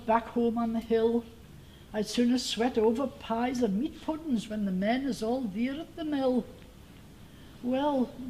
back home on the hill. I'd sooner sweat over pies and meat puddings when the men is all there at the mill. Well,